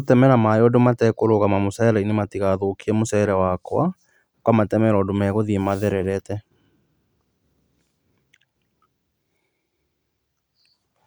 gũtemera maĩ ũndũ matekũrũgama mũcereinĩ matigathũkie mũcere wakwa, ũkamatemera ũndũ megũthiĩ mathererete.